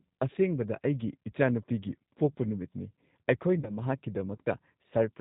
ꯑꯁꯦꯕꯗ ꯑꯩꯒꯤ ꯢꯆꯥꯅꯨꯄꯤꯒꯤ ꯄꯣꯛꯄ ꯅꯨꯃꯤꯠꯅꯤ ꯫ ꯑꯩꯈꯣꯏꯅ ꯃꯍꯥꯛꯀꯤꯗꯃꯛꯇ ꯁꯔꯄ꯭ꯔꯥꯢꯖ